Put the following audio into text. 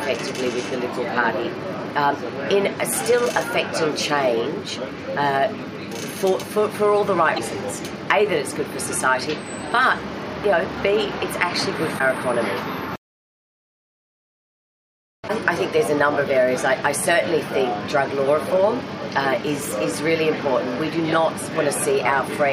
effectively with the Liberal Party um, in still affecting change uh, for, for, for all the right reasons. A, that it's good for society, but, you know, B, it's actually good for our economy. I, think there's a number of areas. I, I certainly think drug law reform uh, is is really important. We do not want to see our